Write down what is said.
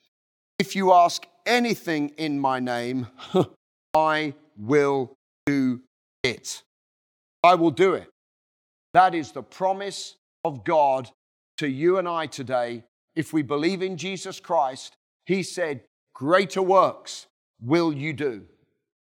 If you ask anything in my name, I will do it. I will do it. That is the promise of God to you and I today if we believe in Jesus Christ he said, Greater works will you do.